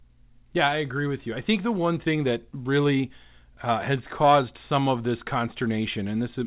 Yeah, I agree with you. I think the one thing that really uh, has caused some of this consternation, and this